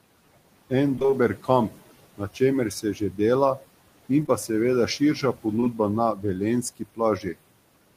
En dober kamp, na čemer se že dela in pa seveda širša ponudba na velenjski plaži.